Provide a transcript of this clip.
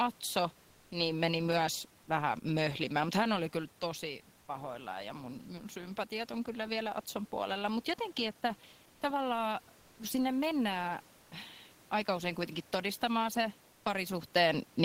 atso – niin meni myös vähän möhlimään. Mutta hän oli kyllä tosi pahoillaan ja mun, mun sympatiat on kyllä vielä Atson puolella. Mutta jotenkin, että tavallaan kun sinne mennään aika usein kuitenkin todistamaan se parisuhteen,